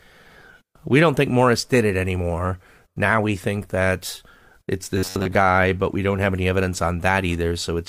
we don't think Morris did it anymore. Now we think that it's this other guy, but we don't have any evidence on that either, so it's